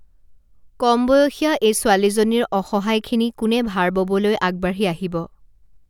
কমবয়সীয়া এই ছোৱালীজনীৰ অসহায়খিনি কোনে ভাৰ ববলৈ আগবাঢ়ি আহিব